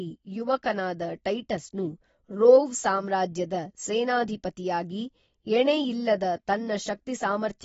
ಯುವಕನಾದ ಟೈಟಸ್‌ನು ರೋವ್‌ ಸಾಮ್ರಾಜ್ಯದ ಸೇನಾಧಿಪತಿಯಾಗಿ ಎಣೆ ಇಲ್ಲದ ತನ್ನ ಶಕ್ತಿ